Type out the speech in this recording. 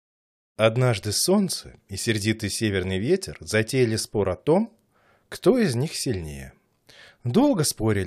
Однажды солнце и сердитый северный ветер затеяли спор о том, кто из них сильнее. Долго спорили